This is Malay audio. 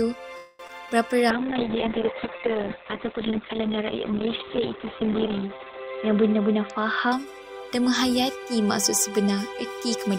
berapa ramai di antara kita ataupun dalam kalangan rakyat Malaysia itu sendiri yang benar-benar faham dan menghayati maksud sebenar erti